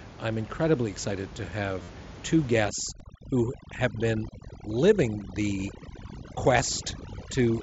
I'm incredibly excited to have two guests who have been living the quest to